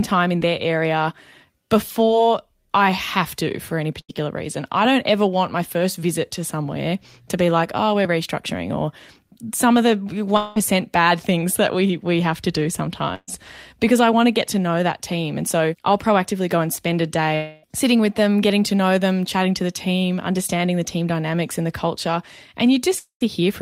time in their area before I have to for any particular reason. I don't ever want my first visit to somewhere to be like, oh, we're restructuring or some of the 1% bad things that we, we have to do sometimes because I want to get to know that team. And so I'll proactively go and spend a day sitting with them, getting to know them, chatting to the team, understanding the team dynamics and the culture. And you just to hear from